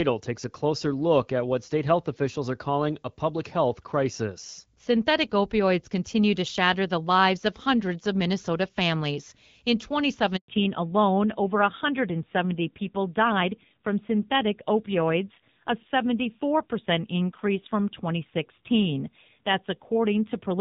Radel takes a closer look at what state health officials are calling a public health crisis. Synthetic opioids continue to shatter the lives of hundreds of Minnesota families. In 2017 alone, over 170 people died from synthetic opioids a 74% increase from 2016. That's according to